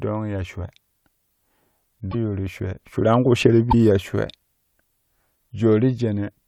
doong ya shuwe yuuru shuwe shuranku sherebi ya shuwe joori jene